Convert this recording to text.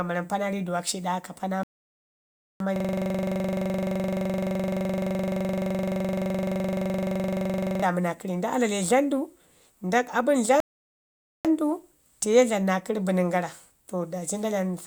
gambaram pa naa riiduwar shi iiɗa aka, pa naa manja damu naa kəri, nda alale dlamu dui ndak abən dlamu dui tiye dlamu naa kəri dlamun gara. To daaci nda dlamu